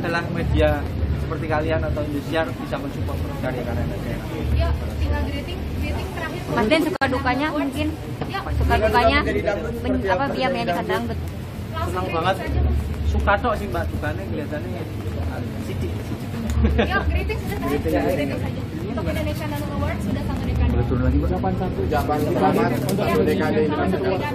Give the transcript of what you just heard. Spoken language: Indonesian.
adalah media seperti kalian atau Indosiar bisa mensupport terus karya-karya mereka. Iya, tinggal greeting, greeting Mas Den suka dukanya mungkin ya. suka dukanya ben, apa biam ya di dangdut senang banget suka tok sih mbak dukanya kelihatannya ya. sidik sidik ya, sudah untuk Indonesia Danung Award sudah satu dekade boleh lagi mbak satu kapan untuk Indonesia Danung Award